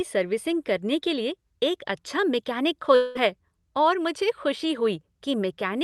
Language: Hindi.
सर्विसिंग करने के लिए एक अच्छा मैकेनिक खोजा है और मुझे खुशी हुई कि मेकैनिक